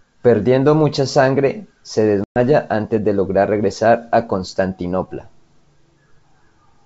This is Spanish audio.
Perdiendo mucha sangre, se desmaya antes de lograr regresar a Constantinopla.